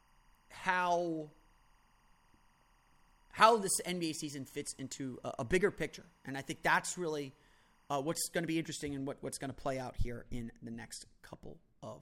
how how this NBA season fits into a, a bigger picture, and I think that's really uh, what's going to be interesting and what, what's going to play out here in the next couple of